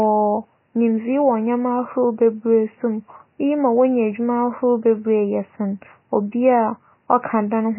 nyimdzee wͻ ndzɛmba ahorow beberee so mu. Iyi ma wonya edwuma ahorow beberee sin obi a ͻka da